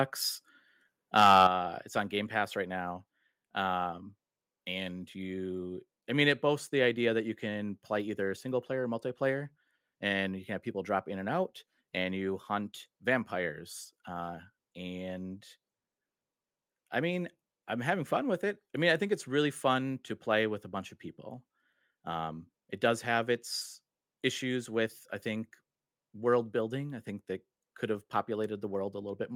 Xbox. it's on Game Pass right now, um, and you I mean, it boasts the idea that you can play either single player or multiplayer, and you can have people drop in and out, and you hunt vampires. Uh, and I mean, I'm having fun with it. I mean, I think it's really fun to play with a bunch of people. Um, it does have its issues with, I think, world building. I think they could have populated the world a little bit